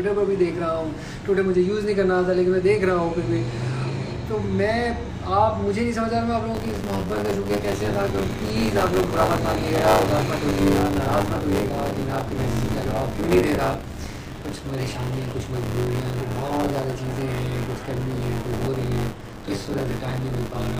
Twitter पर भी देख रहा हूँ ट्विटर मुझे यूज़ नहीं करना आता लेकिन मैं देख रहा हूँ फिर भी तो मैं आप मुझे नहीं समझ आ रहा मैं आप लोगों की इस मोहब्बत का शुक्रिया कैसे अदा करूँ प्लीज़ आप लोग बुरा मत मानिएगा उदास मत होइएगा नाराज़ मत होइएगा कि मैं आपके मैसेज का जवाब क्यों नहीं दे रहा कुछ परेशानियाँ कुछ मजबूरियाँ कुछ बहुत ज़्यादा चीज़ें हैं कुछ करनी है कुछ हो रही हैं तो इस वजह से टाइम नहीं मिल पा रहा